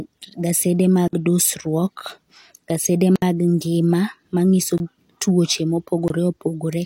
gasede mag dusruok, gasede mag ngima ma ng'iso twoche ma opogore opogore